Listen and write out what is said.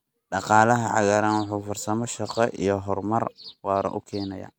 Dhaqaalaha cagaaran wuxuu fursado shaqo iyo horumar waara u keenayaa.